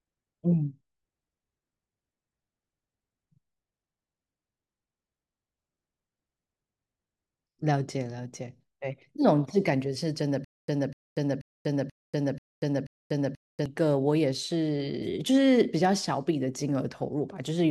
嗯，了解了解，对，那种是感觉是真的比个，我也是就是比较小笔的金额投入吧，就是